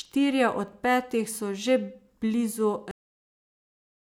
Štirje od petih so že blizu